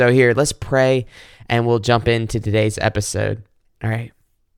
so, here, let's pray and we'll jump into today's episode. All right.